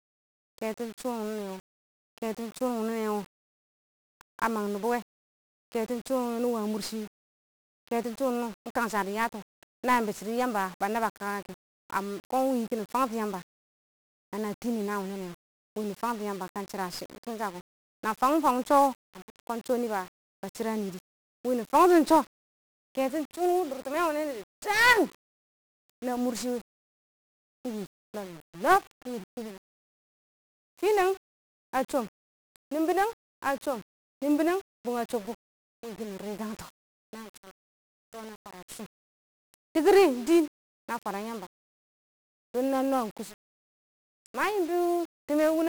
ketɔn shʊn wɪ nɪ nɛ wɔ, kɛtɔn shʊn wɪ nɪ nɛ wɔ a mang nɪbɔ wɛ, kɛtɔn shʊn wɪ nɪ nɛ nɪ wa mʊr shɪ, kɛtɔn shʊn wɪ nɪ nɛ wɔ ɪng kang sha dɪ yatɔ na yɪmbɔ shɪdo Yamba ba nab a kaka kɛ, amm kɔn wɪ kɪ nɪ fangtɔ Yamba nana a tɪnɪ naan wɪ nɪ nɛ wɔ ɪng wɪ nɪ fangtɔ Yamba ka ɪng shɪra kɪn sha kɔ, na fangɪm fangɪm shɔ, kɔn ɪng shɔ, shɔ nɪ ba shɪra nɪ dɪ. wɪ nɪ fangtɔ shɔ, kɛtɔ wɪ dʊrtɪmɛ wʊnɪ dɪ daan na mʊr shɪ wɪ ɪng wɪ lɔb-lɔb ɪng wɪ dɪ kubini, finəng a chob nɪmbɪnɛng a chob nɪmbɪnɛng bʊng a chobbu, ɪng wɪ kɪ nɪ rɪkangtɔ naan shʊ wɔ tɔ na fwaratɪshɪm, tikir rɪ ɪng dɪɪn na fwaram Yamba dɔn na nwan kʊshɛm, ma yɪmbʊ tɪmɛ wʊnɛng